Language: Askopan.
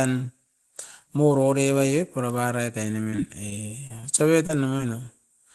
tan murore bai'ep pura parait ainemin e osta be tan omaino.